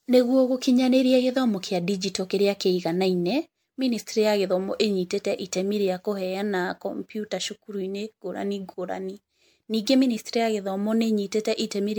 Nĩguo gũkinyanĩria gĩthomo kĩa ndigito kĩrĩa kĩiganaine, mĩnĩstrĩ ya gĩthomo ĩnyitĩte itemi rĩa kũheana kompyuta cukuru-inĩ ngũrani ngũrani. Ningi mĩnĩstrĩ ya gĩthomo nĩ ĩnyitĩte itemi